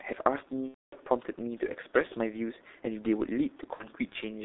have asked me what prompted me to express my views and if they would lead to concrete changes